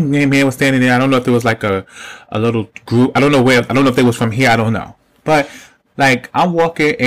man was standing there. I don't know if it was like a, a little group. I don't know where. I don't know if they was from here. I don't know. But like I'm walking,